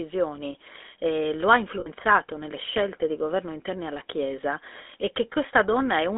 decisioni, lo ha influenzato nelle scelte di governo interne alla Chiesa e che questa donna è una